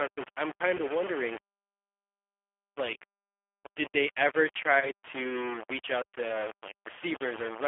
conference, I'm kind of wondering, like, did they ever try to reach out to like receivers or